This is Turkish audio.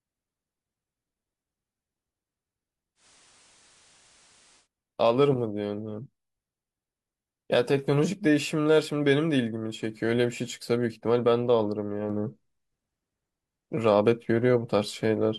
Alır mı diyorsun? yani. Ya teknolojik değişimler şimdi benim de ilgimi çekiyor. Öyle bir şey çıksa büyük ihtimal ben de alırım yani. Rağbet görüyor bu tarz şeyler.